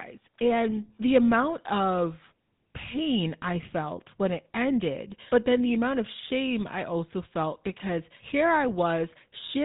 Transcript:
guys. And the amount of pain I felt when it ended, but then the amount of shame I also felt because here I was sharing,